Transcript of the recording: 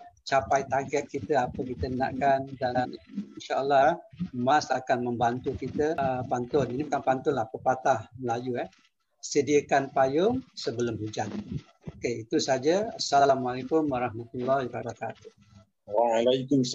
capai target kita apa kita nakkan dan insyaallah eh, emas eh, akan membantu kita uh, pantun ini bukan pantun lah pepatah Melayu eh sediakan payung sebelum hujan. Okay, itu saja. Assalamualaikum warahmatullahi wabarakatuh. Waalaikumsalam.